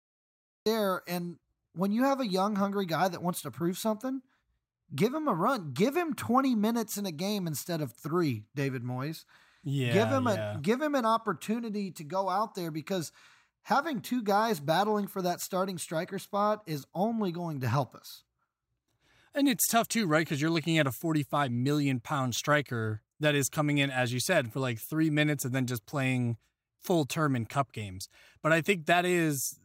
there. And when you have a young, hungry guy that wants to prove something, give him a run. Give him 20 minutes in a game instead of three, David Moyes. Yeah. Give him yeah. a give him an opportunity to go out there because having two guys battling for that starting striker spot is only going to help us. And it's tough too, right? Because you're looking at a 45 million pound striker that is coming in, as you said, for like three minutes and then just playing full term in cup games. But I think that is